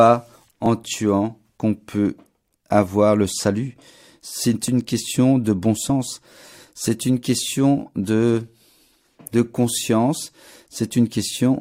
pas en tuant qu'on peut avoir le salut. C'est une question de bon sens. C'est une question de, de conscience. C'est une question